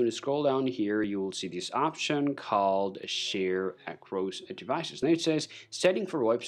want to scroll down here you will see this option called share across devices. Now it says setting for websites.